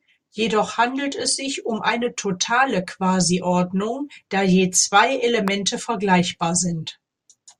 Jedoch handelt es sich um eine "totale" Quasiordnung, da je zwei Elemente vergleichbar sind.